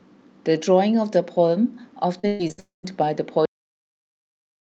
the drawing of the poem often designed by the poet